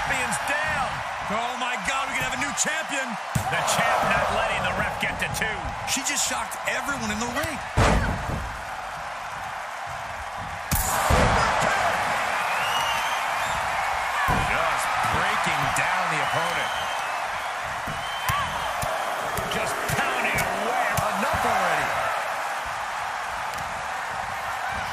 champion's down. Oh, my God. We can have a new champion. The champ not letting the ref get to two. She just shocked everyone in the ring. Just breaking down the opponent. Just pounding away. Enough already.